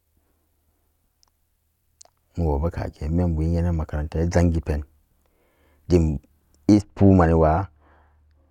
i wo be kageen i nyenan makaranta dim i pumanniga wa